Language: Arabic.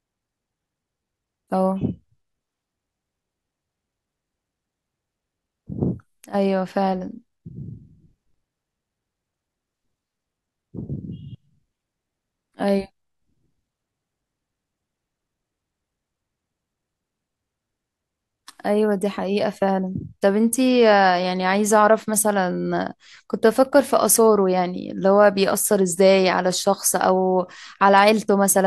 اه أيوه فعلا ايوه ايوه دي حقيقة فعلا طب انتي آه، يعني عايزة اعرف مثلا آه، كنت بفكر في اثاره يعني اللي هو بيأثر ازاي على الشخص او على عيلته مثلا